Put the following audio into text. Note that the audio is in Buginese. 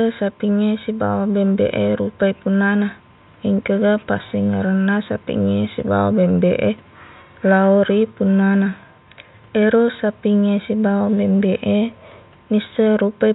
sapingnge sibawa bembeq e rupai punnana. Engkaga passingerenna sapingnge sibawa bembeq e lao ri punnana. Ero sapingnge sibawa bembeq e, nisseng rupai